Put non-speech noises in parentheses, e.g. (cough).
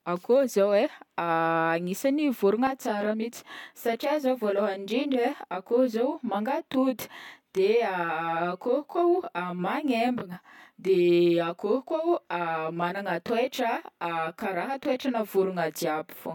akoho zao agnisan'ny vorogna tsara mihintsy satria zao voalohany indrindra akoho zao mangatody de (hesitation) akoho koa (hesitation) magnembagna de (hesitation) akoho koa (hesitation) magnana toetra karaha toetrana vorogna jiaby fogna.